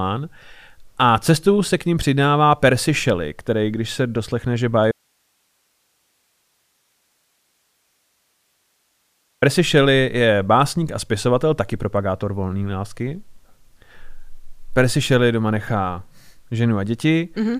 plán. A cestou se k ním přidává Percy Shelley, který, když se doslechne, že Byron Percy Shelley je básník a spisovatel, taky propagátor volné lásky, Percy Shelley doma nechá ženu a děti, mm-hmm.